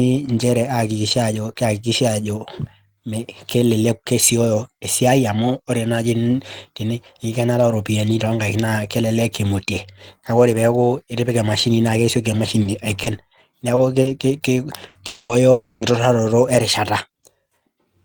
nchere ai hakikisha ajo kei hakikisha ajo kelelek kesioyo esiai amu ore enkikenata oropiyani na kelelek imutie Neaku ore peaku itipika emashini na kesieki emashini aiken neaku kibooyo enturayioto erishata.